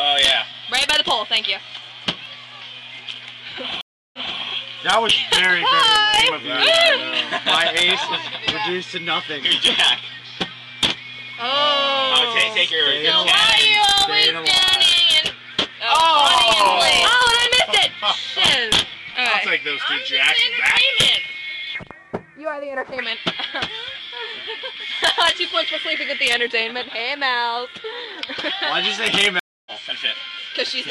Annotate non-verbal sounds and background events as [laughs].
Oh, yeah. Right by the pole, thank you. That was very, very [laughs] lame of you. My ace is [laughs] reduced to nothing. jack. Oh. Oh, take, your... why are you always standing and... Oh, oh. oh, and I missed it! [laughs] Shit. I'll take those 2 jacks back. You are the entertainment we for sleeping at the entertainment. Hey, Mal. Why'd you say hey, Mal? Because she's the